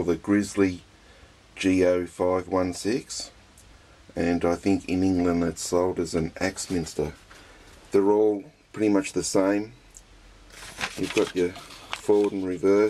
the Grizzly G0516 and I think in England it's sold as an Axminster. They're all pretty much the same. You've got your forward and reverse